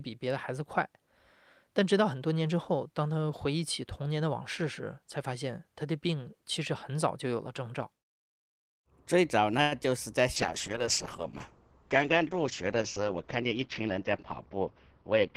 比别的孩子快。但直到很多年之后，当他回忆起童年的往事时，才发现他的病其实很早就有了征兆。最早那就是在小学的时候嘛，刚刚入学的时候，我看见一群人在跑步。我也